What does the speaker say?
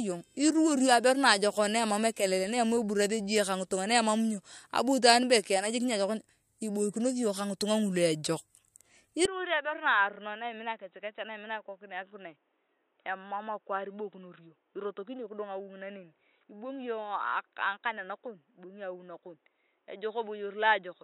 iyong iruwor iyong aberu naajokon ne emam ekelele ne emea eburath ejie ka ngitunga ne emam nyio abu ituan kiana jik niajokon iboikinosi iyong ka ngitunga ngulu ejok iruwuor iyong aberu naaronon na imina akikechekecha na imina akukokiniai akukokiniai emam akwaar iboikinor iyong irotokini iyong kidong awi ngina neni ibwangi iyongi kaa angakan anakon ibwangi awi nakon. Ejok eboyor loajokon